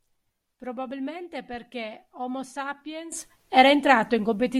Probabilmente perché Homo Sapiens era entrato in